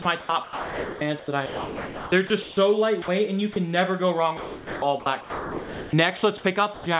my top five favorite pants that I own right now. They're just so lightweight and you can never go wrong with a pair of all black cargo pants. Next, let's pick out